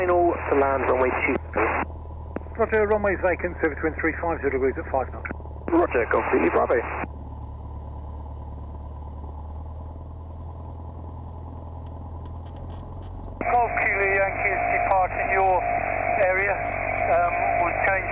final to land runway 2. Roger, runway vacant, service wind 350 degrees at 5 knots. Roger, Golf Bravo. Golf Juliet Yankees departing your area um, will change